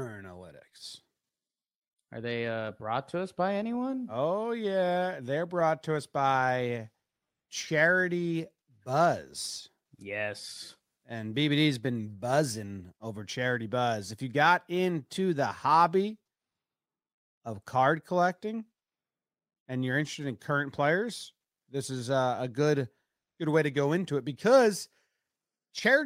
analytics. Are they uh, brought to us by anyone? Oh yeah, they're brought to us by Charity Buzz. Yes. And BBD's been buzzing over Charity Buzz. If you got into the hobby of card collecting and you're interested in current players, this is uh, a good good way to go into it because Charity